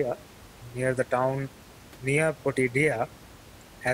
near the town Nea Poteidaia, has